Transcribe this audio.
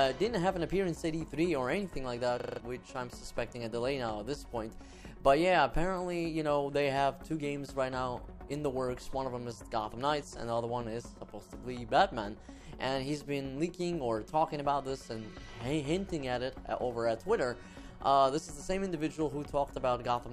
that didn't have an appearance at E3 or anything like that, which I'm suspecting a delay now at this point. But yeah, apparently, you know, they have two games right now in the works. One of them is Gotham Knights, and the other one is supposedly Batman. And he's been leaking or talking about this and hinting at it uh, over at Twitter. Uh, this is the same individual who talked about Gotham